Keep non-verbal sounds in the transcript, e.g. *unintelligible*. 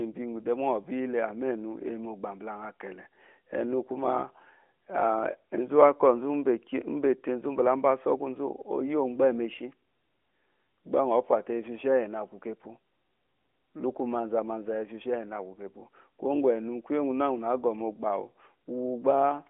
mèmbiìì dɛ gbá ŋɔ̀ bíi yí le, àmá ɛ̀nu è yi mɔgbà mbula ŋa kɛlɛ. Ɛ̀nu kwuma, *hesitation* enzu wákɔ̂ nzú úmbà ete nzú mbala mba asɔkwúu nzú o yí o mgbɛ̂ meshí *unintelligible* kwuwó ŋgwù ɛnu kwúyè úŋgwunáŋgwunà ǎ gɔ̀ mɔgbà àwù, uwu gbá